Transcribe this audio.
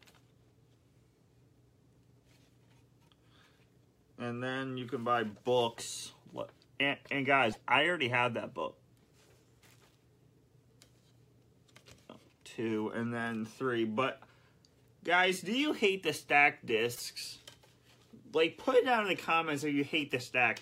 And then you can buy books. And, and guys, I already had that book. Two, and then three. But guys, do you hate the stack discs? Like, put it down in the comments if you hate the stack